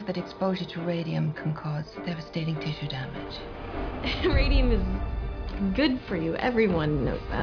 that exposure to radium can cause devastating tissue damage. radium is good for you. Everyone knows that.